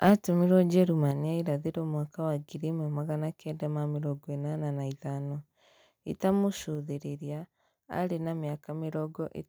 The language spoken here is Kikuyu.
Aatũmirũo Njĩrĩmani ya Irathĩro mwaka wa 1985 . ĩta mũcũthĩrĩria arĩ na mĩaka mĩrongo